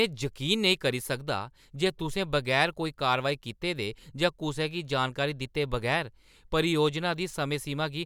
जकीन नेईं करी सकदा जे तुसें बगैर कोई कारवाई कीते दे जां कुसै गी जानकारी दित्ते बगैर परियोजना दी समें-सीमा गी